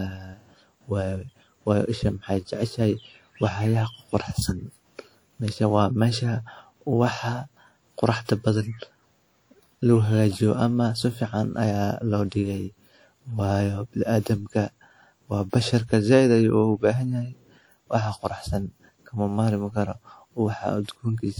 waayo isha waxay jeceshahay waxyaalaha quruxsan. Meeshaan waa meesha ubaxa quruxda badan lagu hagaajiyo ama si fiican ayaa loo dhigay. Waayo bini’aadamka waa bashar, si weyn ayuu ugu baahan yahay waxa quruxsan, kama maarmaan karo ubaxa. Udgoonkiisa